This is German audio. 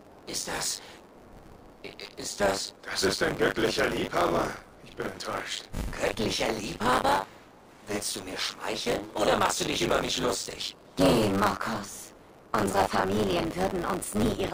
Ist das... Ist das... Das ist ein göttlicher Liebhaber, ich bin enttäuscht. Göttlicher Liebhaber? Willst du mir schmeicheln oder machst du dich über mich lustig? Geh, Mokos. Unsere Familien würden uns nie ihren